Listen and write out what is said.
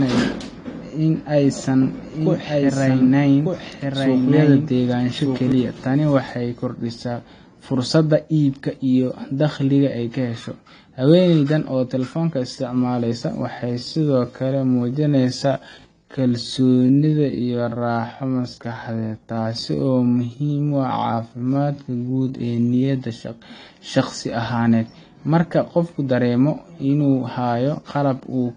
in aysan ku xirnayn suuqyada deegaanka oo kaliya. Tani waxay kordhisaa fursadaha iibka iyo dakhliga ay hesho. Haweeneydan oo telefoonka isticmaalaysa waxay sidoo kale muujinaysaa kalsoonida iyo raaxo maskaxeed, taasoo muhiim u ah caafimaadka guud iyo niyadda shaqsi ahaaneed. Marka qofku dareemo inuu hayo qalab uu